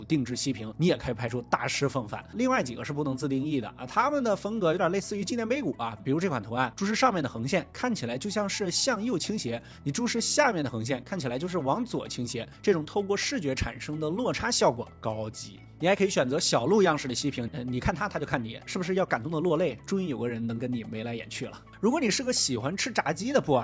定制息屏。你也可以拍出大师风范。另外几个是不能自定义的啊，他们的风格有点类似于纪念碑谷啊，比如这款图案，注视上面的横线，看起来就像是向右倾斜；你注视下面的横线，看起来就是往左。倾斜这种透过视觉产生的落差效果高级。你还可以选择小鹿样式的息屏，你看他他就看你，是不是要感动的落泪？终于有个人能跟你眉来眼去了。如果你是个喜欢吃炸鸡的 boy